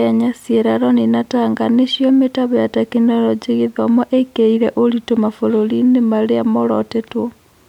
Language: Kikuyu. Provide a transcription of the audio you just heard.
Kenya, Sieraloni na Tanga nĩcio mĩtambo ya Tekinoronjĩ ya Gĩthomo ĩkĩrĩire ũritu mabũrũri-inĩ marĩa morotĩtwo